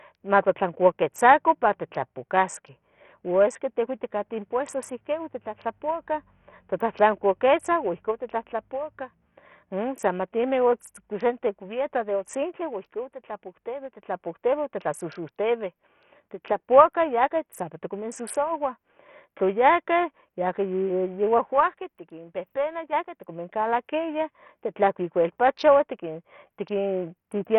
matotlancuaquitzaca patitlpucasqueh ua esque tehua ticateh impuestos ihquin titlahtlapouacah itotlahtlancuaquitza ua icon titlapouacah umm, sa ma tiemi osente cubieta utzintli ua ohco titlapotebah, titlapotebah tlasosotebeh, titlapouaca ya cah sa ompa tiquimonsosouah tla yahcah, yaqueyyiyouahuaqueh tiquenpehpenah yaqueh tiquimoncalaquiah, titlacuicuilpachoah tiquín. tiquin